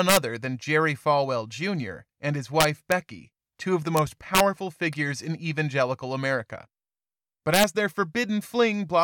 other than Jerry Falwell Jr. and his wife Becki, two of the most powerful figures in evangelical America. But as their forbidden fling